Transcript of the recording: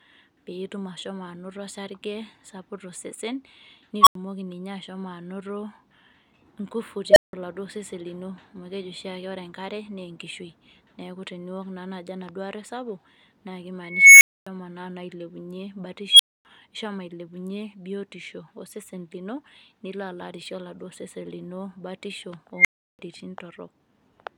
peetum, ashomo anoto osarge sapuk tosesen. nitumoki ninye ashomo anoto nkufu aoladuo sesen lino amu keji oshiake ore enkare naa enkishui. neeku teniok naaduo naaji enaduo are sapuk, naa kimaanisha ishomo naa ailepunye batisho, ishomo ailepunye biotisho osesen lino. nilo alo arishe oladuoo sesen lino batisho omoyiaritin torrok.